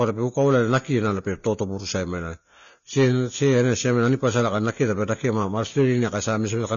tape ukauela naki ela pe totoburu saimalaela e. Sia-sia-siamela ani posa aka nakia tape dakia ma string akasa misamisa